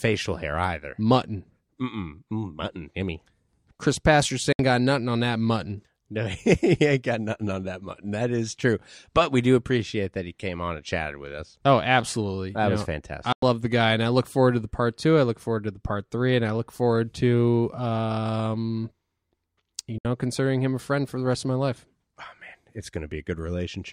facial hair either. mutton. Mm-mm. Mm, mutton. Emmy. Chris Pastras ain't got nothing on that mutton. No, he ain't got nothing on that mutton. That is true. But we do appreciate that he came on and chatted with us. Oh, absolutely. That You was know, fantastic. I love the guy, and I look forward to the part two. I look forward to the part three, and I look forward to, um, you know, considering him a friend for the rest of my life it's going to be a good relationship